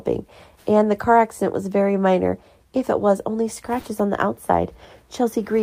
helping, and the car accident was very minor if it was only scratches on the outside. Chelsea grieved